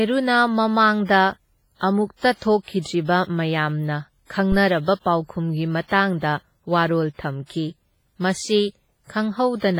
ꯅꯦꯍꯔꯨꯅ ꯃꯃꯥꯡꯗ ꯑꯃꯨꯛꯇ ꯊꯣꯛꯈꯤꯗ꯭ꯔꯤꯕ ꯃꯌꯥꯝꯅ ꯈꯪꯅꯔꯕ ꯄꯥꯎꯈꯨꯝꯒꯤ ꯃꯇꯥꯡꯗ ꯋꯥꯔꯣꯜ ꯊꯝꯈꯤ, ꯃꯁꯤ ꯈꯪꯍꯧꯗꯅ